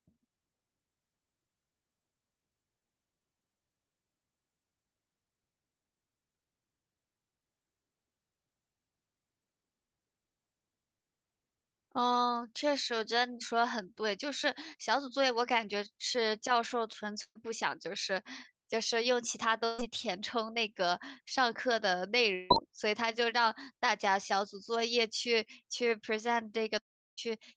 嗯，确实，我觉得你说的很对。就是小组作业，我感觉是教授纯粹不想，就是就是用其他东西填充那个上课的内容，所以他就让大家小组作业去去 present 这个去